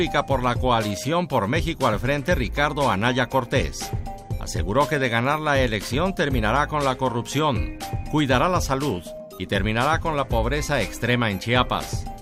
por la coalición por México al frente, Ricardo Anaya Cortés, aseguró que de ganar la elección terminará con la corrupción, cuidará la salud y terminará con la pobreza extrema en Chiapas.